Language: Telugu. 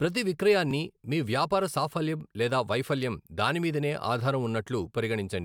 ప్రతి విక్రయాన్ని మీ వ్యాపార సాఫల్యం లేదా వైఫల్యం దాని మీదనే ఆధారం అన్నట్లు పరిగణించండి.